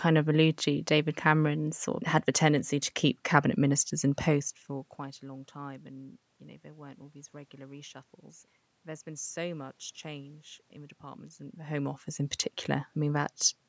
kind of allude to, David Cameron sort of had the tendency to keep cabinet ministers in post for quite a long time, and you know there weren't all these regular reshuffles there's been so much change in the departments and the home office in particular i mean that